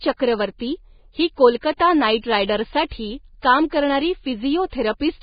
चक्रवर्ती ही कोलकाता नाइट रायडर्ससाठी काम करणारी फिजिओथेरपिस्ट